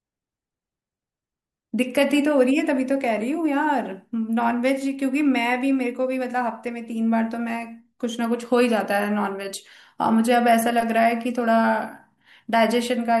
दिक्कत ही तो हो रही है तभी तो कह रही हूँ यार नॉन वेज क्योंकि मैं भी मेरे को भी मतलब हफ्ते में तीन बार तो मैं कुछ ना कुछ हो ही जाता है नॉन वेज और मुझे अब ऐसा लग रहा है कि थोड़ा डाइजेशन का